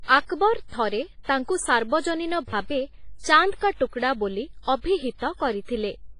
ଆକବର୍‌ ଥରେ ତାଙ୍କୁ ସାର୍ବଜନୀନ ଭାବେ 'ଚାନ୍ଦ୍‌ କା ଟୁକ୍‌ଡ଼ା' ବୋଲି ଅଭିହିତ କରିଥିଲେ ।